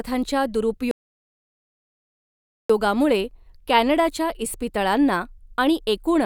पदार्थांच्या दुरुपयोगामुळे कॅनडाच्या इस्पितळांना आणि एकूणच